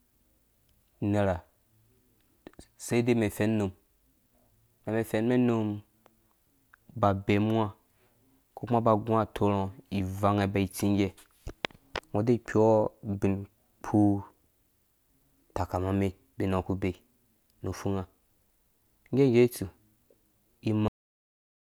nerha seidei mɛn fɛnnum mɛn ba fɛn mɛn unum ba bemu nga ko kuma ba gu atorh ngɔ ivnga ba tsingge ngɔ de kpoo ubin ku takame bin ngɔ ku bee nu fung ngge ngge tsu imang